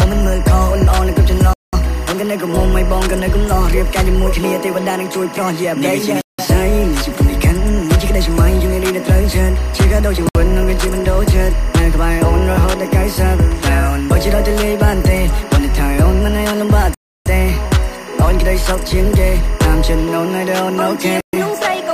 ងមិនមើលខអូនល្អនឹងគប់ចន្លោះបងក៏នៅកុំមិនបងក៏នៅកុំឡោះរៀបការជាមួយគ្នាទេវតានឹងជួយប្រោះ yeah baby ជានិស័យជាព្រលិកាន់ជាក្តីសម័យយូរនេះដែលត្រូវចិត្តជាក៏ដូចជីវិតនឹងជាមិនដូចចិត្តនៅក្បែរអូនរហូតដល់កៅសាបើអូនបើជាដល់ទៅលេបានទេដីសោកជាងគេតាមចំណូលនៅដល់អូនគេអូនជាមនុស្សស្រីក